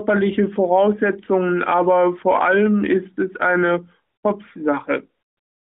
körperliche Voraussetzungen, aber vor allem ist es eine Kopfsache.